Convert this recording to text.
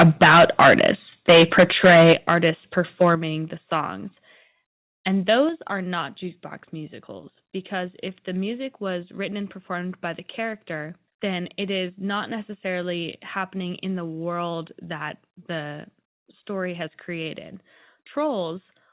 about artists, they portray artists performing the songs. And those are not jukebox musicals because if the music was written and performed by the character, then it is not necessarily happening in the world that the story has created. Trolls